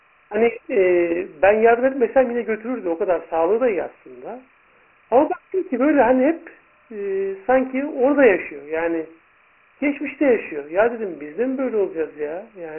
Hani e, ben yardım etmesem yine götürürdü. O kadar sağlığı da iyi aslında. Ama baktım ki böyle hani hep e, sanki orada yaşıyor. Yani Geçmişte yaşıyor. Ya dedim biz de mi böyle olacağız ya?